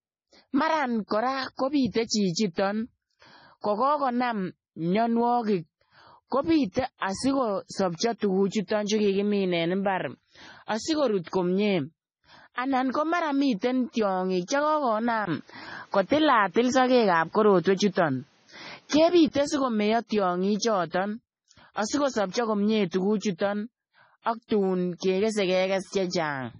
maran koraa kobite chichiton kogokonam mionuokik kobite asikosopcho tuguchuton chu kikimin en imbar asikorut komie anan komara mi tiongik chekokonam kotilatil sokekab korotwechuton kebite sikomeyo tiongichoton asikosobcho komie tuguchuton oktun kekese kekes chechang.